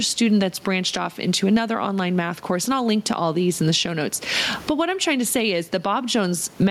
student that's branched off into another online math course, and I'll link to all these in the show notes. But what I'm trying to say is the Bob Jones